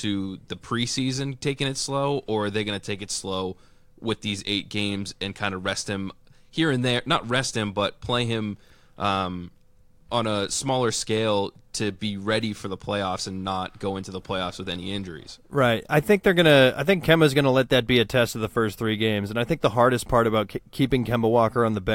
into the preseason taking it slow, or are they going to take it slow with these eight games and kind of rest him here and there? Not rest him, but play him um, on a smaller scale to be ready for the playoffs and not go into the playoffs with any injuries. Right. I think they're going to I think Kemba's going to let that be a test of the first 3 games and I think the hardest part about ke- keeping Kemba Walker on the bench